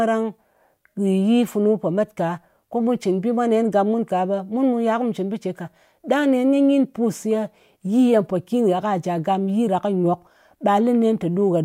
ɗang nɗin yi funu po met ka, ko mu cɨn bi mwa nen gam mun ka ɓe mun bù yal ko mù cɨn bɨ ce ka. Ɗang nen kɨ nyin pùs ye yi ye mpòkin gha kà jà gam yi ɗa kɨ nyok, ɓa lɨ nen tè ɗo gha